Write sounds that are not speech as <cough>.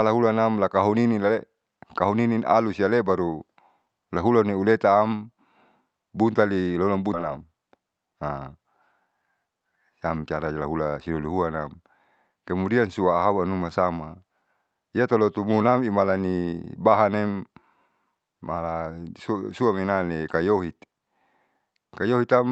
malaulanam lakahoniale kahonininalusiale baru lahulaneuletaam buntali dorang buntal rambuanam <hesitation> siam cara laula sinolihuanam. Kemudian suahauhanuma sama yatalotumunam imalani bahanem mala suaminae kayoiti. Kayoiti